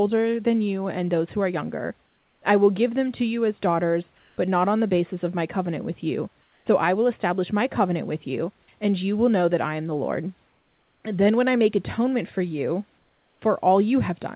older than you and those who are younger. I will give them to you as daughters, but not on the basis of my covenant with you. So I will establish my covenant with you, and you will know that I am the Lord. then when I make atonement for you for all you have done,